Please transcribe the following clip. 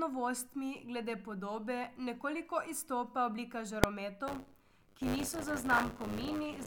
novostmi glede podobe nekoliko izstopa oblika žarometov, ki niso za znamko Mini